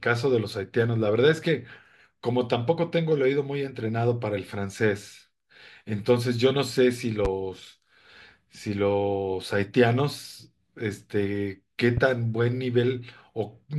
caso de los haitianos, la verdad es que como tampoco tengo el oído muy entrenado para el francés, entonces yo no sé si los si los haitianos, este, qué tan buen nivel, o